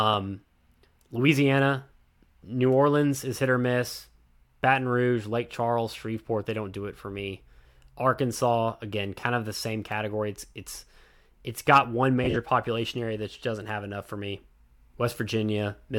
Um, Louisiana, New Orleans is hit or miss. Baton Rouge, Lake Charles, Shreveport, they don't do it for me. Arkansas, again, kind of the same category. It's it's it's got one major population area that doesn't have enough for me. West Virginia,